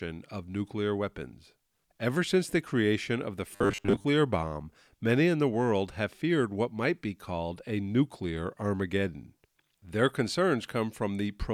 of nuclear weapons. Ever since the creation of the first nuclear bomb, many in the world have feared what might be called a nuclear Armageddon. Their concerns come from the